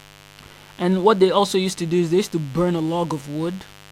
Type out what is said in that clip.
And what they also used to do is they used to burn a log of wood